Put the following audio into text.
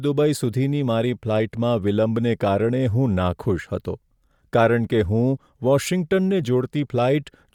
Dubai સુધીની મારી ફ્લાઇટમાં વિલંબને કારણે હું નાખુશ હતો કારણ કે હું વોશિંગ્ટનને જોડતી ફ્લાઇટ